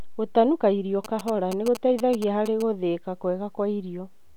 Gũtanuka irio kahora nĩgũteithagia harĩ gũthĩika kwega kwa irio.